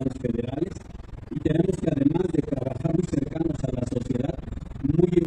federales, y tenemos que además de trabajar muy cercanos a la sociedad, muy